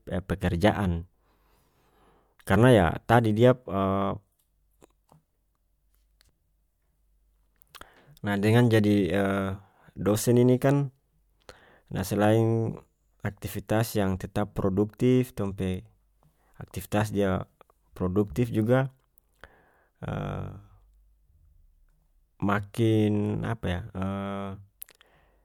pekerjaan karena yah tadi dia nah dengan jadi dosen ini kan nah selain aktifitas yang tetap produktif tong pe aktifitas dia produktif juga makin apa yah